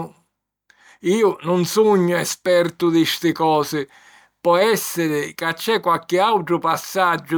Iu nun sugnu espertu di sti cosi: po èssiri ca c'è qualchi àutru passaggiu